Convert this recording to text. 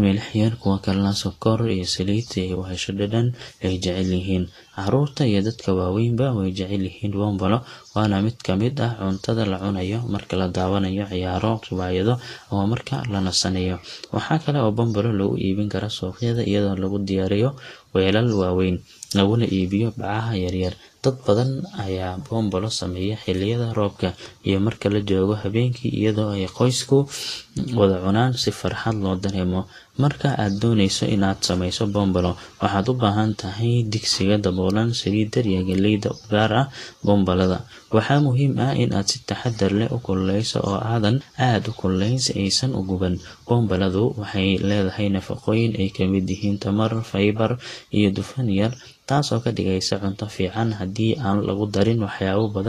milix yar, kuwa kalena sonkor iyo saliid si ay u hesho dhadhan ay jecel yihiin. Caruurta iyo dadka waaweynba way jecel yihiin boonbalo, waana mid ka mid ah cuntada la cunayo marka la daawanayo ciyaaro, riwaayado ama marka la nasanayo. Waxaa kale oo boonbalo lagu iibin karaa suuqyada iyadoo lagu diyaariyo weelal waaweyn, laguna iibiyo bacaha yaryar. Dad badan ayaa boonbalo sameeya xilliyada roobka iyo marka la joogo habeenkii iyadoo ay qoysku wada cunaan si farxad loo dareemo. Marka aad doonayso in aad sameyso boonbalo, waxaad u baahan tahay digsiga daboolan, saliid yar, iyo galleyda u gaar ah boonbalada. Waxaa muhiim ah in aad si taxadar leh u kululeyso oo aadan aad u kululeyn si aysan u guban. Boonbaladu waxay leedahay nafaqooyin ay ka mid yihiin tamar, faybar iyo dufan yar, taasoo ka dhigaysa cunto fiican haddii aan lagu darin waxyaabo badan